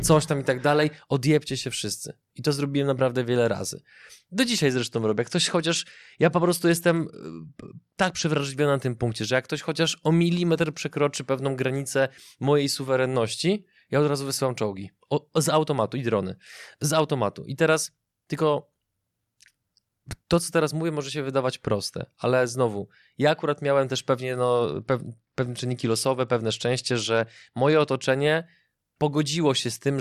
coś tam i tak dalej. Odjebcie się wszyscy. I to zrobiłem naprawdę wiele razy. Do dzisiaj zresztą robię. Ktoś chociaż, ja po prostu jestem e, tak przewrażliwiony na tym punkcie, że jak ktoś chociaż o milimetr przekroczy pewną granicę mojej suwerenności, ja od razu wysyłam czołgi. O, z automatu i drony. Z automatu. I teraz tylko to, co teraz mówię, może się wydawać proste, ale znowu, ja akurat miałem też pewnie no, pewne czynniki losowe, pewne szczęście, że moje otoczenie pogodziło się z tym,